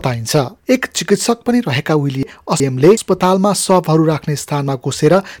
बताइन्छ एक चिकित्सक पनि रहेका विलियमले अस्पतालमा शवहरू राख्ने स्थानमा घुसेर